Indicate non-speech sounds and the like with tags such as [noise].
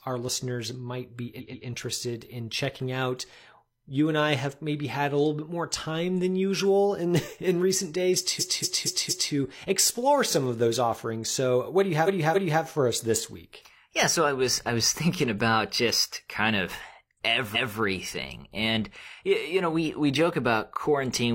our listeners might be interested in checking out you and I have maybe had a little bit more time than usual in, [laughs] in recent days to explore some of those offerings. So, what do you have for us this week? Yeah, so I was I was [laughs] thinking about just kind of everything, and you know we we joke about quarantine.